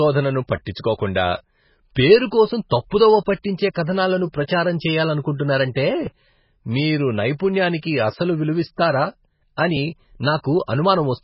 పరిశోధనను పట్టించుకోకుండా, పేరు కోసం తప్పుదోవ పట్టించే కథనాలను ప్రచారం చేయాలనుకుంటున్నారంటే, మీరు నైపుణ్యానికి అసలు విలువిస్తారా అని నాకు అనుమానం